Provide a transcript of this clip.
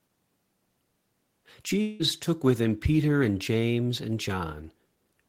Jesus took with him Peter and James and John,